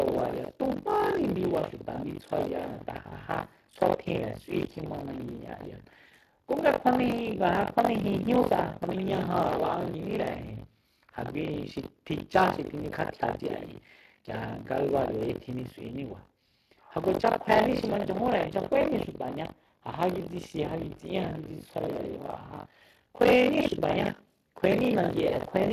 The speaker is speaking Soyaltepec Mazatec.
tujmáni ndiba xuta tsitsjuaya ngat'a ja jatsjuatjinre s'ui lkjima nanguiña ayajnu ku nga ja kjuane jin kjuane jin jñúsa kjuane ñaja ba'anguinire ijin ja kui xi tji chá xi tjinikjatjiachi ayi kía kalbario tjinis'uinikua ja kuacha kjueni xi manchyajunre inchya faéni xutaña ja ja kitsisi ja ja kitsi'in ja kitsitsjuayare yajo'e ja ja kjuaení xutaña kjuaeni nangui'e kjuaeni